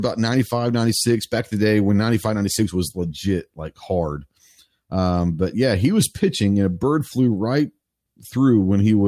about 95, 96 back in the day when 95, 96 was legit like hard. Um, but yeah, he was pitching and a bird flew right through when he